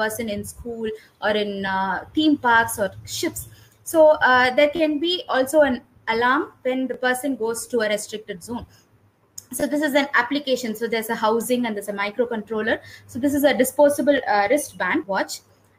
person in school or in uh, theme parks or ships. So uh, there can be also an alarm when the person goes to a restricted zone. So this is an application. So there's a housing and there's a microcontroller. So this is a disposable uh, wristband watch.